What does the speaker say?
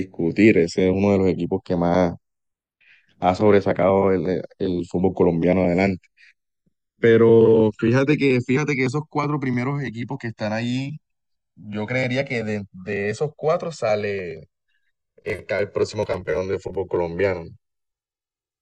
discutir. Ese es uno de los equipos que más ha sobresacado el, eh, el fútbol colombiano adelante. Pero fíjate que, fíjate que esos cuatro primeros equipos que están allí, yo creería que de, de esos cuatro sale el, ca- el próximo campeón del fútbol colombiano.